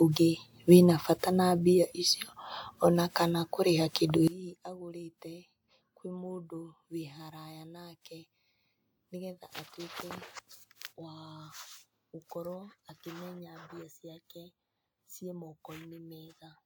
ũngĩ wĩna na bata na mbia icio, ona kana kũrĩha kĩndũ hihi agũrĩte, kwĩ mũndũ wĩ haraya nake nĩgetha atuĩke wa gũkorwo akĩmenya mbia ciake ciĩ moko-inĩ mega.